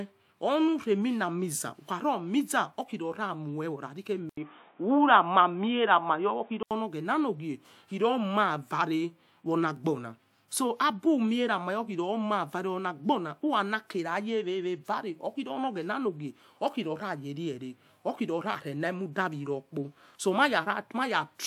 onuremina miza ukharomiza okivoramio ravivieme urama mierams khi ronognenanogie romavere conagbong so abumierama khimonas vare onagibong uranskevayeveme nane okimi rono oghenanogie gerie okni naravens emudaviro tu kupo, so manja